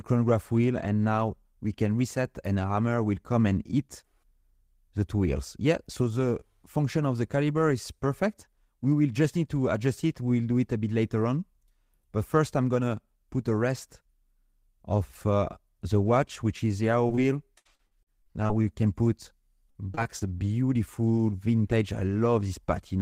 chronograph wheel, and now we can reset and a hammer will come and hit the two wheels. Yeah, so the function of the caliber is perfect. We will just need to adjust it. We'll do it a bit later on. But first I'm gonna put the rest of uh, the watch, which is the hour wheel, now we can put back the beautiful vintage. I love this patina